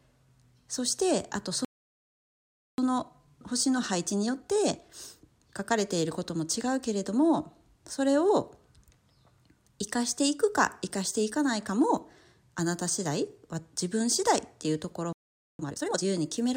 そして、あとその星の配置によって、書かれていることも違うけれども、それを生かしていくか、生かしていかないかも、あなた次第自分次第っていうところもあるそれも自由に決め